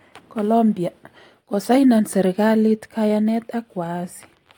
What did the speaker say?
Colombia: Kosainan serikalit kayanet ak waasi